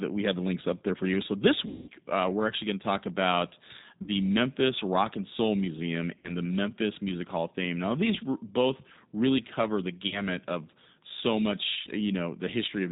the we had the links up there for you. So this week uh, we're actually going to talk about the Memphis Rock and Soul Museum the Memphis Music Hall of Fame. Now these r- both really cover the gamut of so much you know the history of